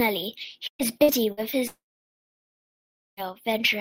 he was busy with his venture